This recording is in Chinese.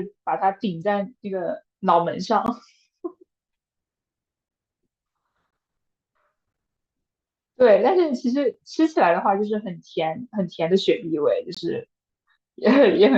把它顶在那个脑门上。对，但是其实吃起来的话，就是很甜很甜的雪碧味，就是也 也很